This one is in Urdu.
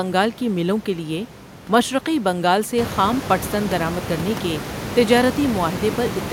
بنگال کی ملوں کے لیے مشرقی بنگال سے خام پٹ سن درآمد کرنے کے تجارتی معاہدے پر